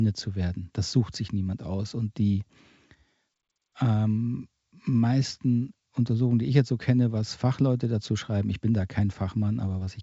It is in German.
zu werden. Das sucht sich niemand aus. Und die ähm, meisten Untersuchungen, die ich jetzt so kenne, was Fachleute dazu schreiben, ich bin da kein Fachmann, aber was ich